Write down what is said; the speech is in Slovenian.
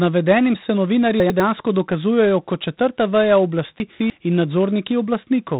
navedenim se novinarji dejansko dokazujejo kot četrta veja oblasti in nadzorniki oblastnikov.